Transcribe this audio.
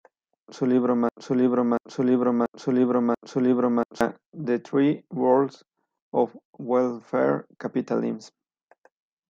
Su libro más titula "The Three Worlds of Welfare Capitalism".